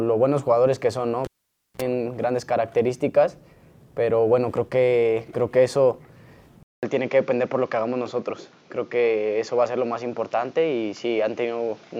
buenos jugadores que son, ¿no? tienen grandes características, pero bueno, creo que, creo que eso igual tiene que depender por lo que hagamos nosotros. Creo que eso va a ser lo más importante y sí, han tenido un